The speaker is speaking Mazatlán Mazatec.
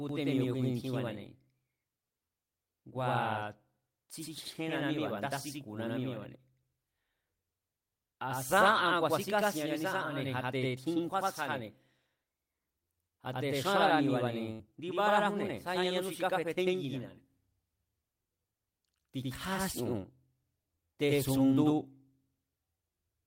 mi̱e̱ kui ni̱tjinba̱ne̱, ngua̱ tsíkjíénna míée̱ba̱ ndá síku̱na míee̱ba̱ne̱, a̱ sá an ku̱a̱sín kási̱a̱n ni̱sá anne̱ a̱te̱ tjiiní kjúátsjane̱, a̱ te̱ xanra̱a mi̱e̱ba̱ne̱ ndibárájúnne̱ sá yanú xi káfetjénginabi̱, ti̱tjási̱o̱n, te̱tsu̱ndu,